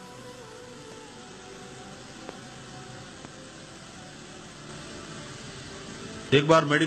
एक बार मेडिकल